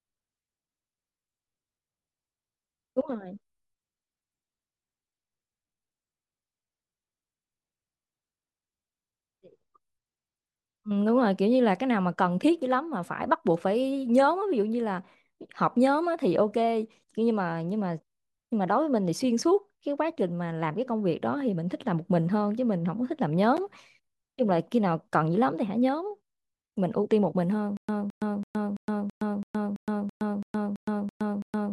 đúng rồi ừ, đúng rồi kiểu như là cái nào mà cần thiết dữ lắm mà phải bắt buộc phải nhóm á, ví dụ như là họp nhóm á, thì ok nhưng mà nhưng mà nhưng mà đối với mình thì xuyên suốt cái quá trình mà làm cái công việc đó thì mình thích làm một mình hơn chứ mình không có thích làm nhóm Nói chung là khi nào cần dữ lắm thì hả nhóm mình ưu tiên một mình hơn